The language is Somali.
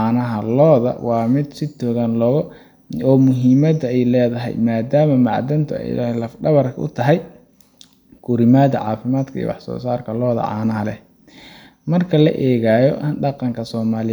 caanaha lo’da waa mid si togan u arka muhiimadda ay leedahay, maadaama macdanta ay laf-dhabar u tahay korriimada, caafimaadka, iyo wax-soo-saarka lo’da caanaha leh. Marka la eego dhaqanka Soomaaliyeed